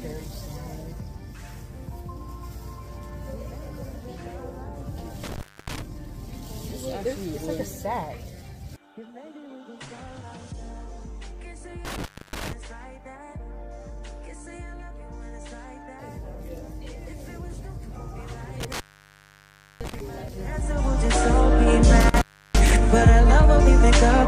it's, it's like a set.